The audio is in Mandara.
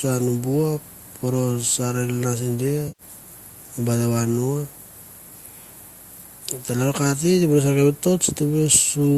bua, soi torch et te bor sur